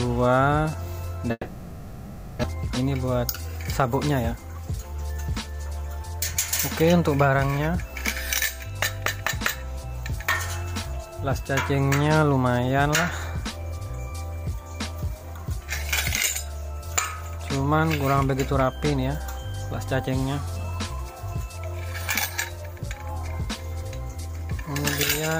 dua Ini buat sabuknya ya. Oke, untuk barangnya las cacingnya lumayan lah cuman kurang begitu rapi nih ya las cacingnya kemudian